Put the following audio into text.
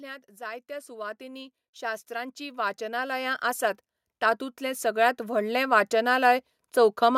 जिल्ह्यांत जायत्या सुवातींनी शास्त्रांचीं वाचनालयां आसात, तातूंतलें सगळ्यांत व्हडलें वाचनालय चौखमांत